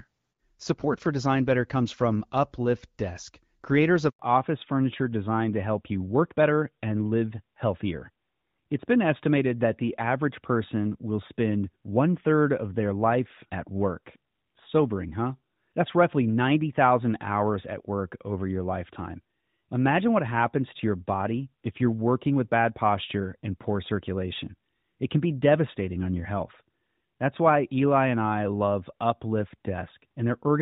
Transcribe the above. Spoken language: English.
Support for Design Better comes from Uplift Desk, creators of office furniture designed to help you work better and live healthier. It's been estimated that the average person will spend one third of their life at work. Sobering, huh? That's roughly 90,000 hours at work over your lifetime. Imagine what happens to your body if you're working with bad posture and poor circulation. It can be devastating on your health. That's why Eli and I love Uplift Desk and their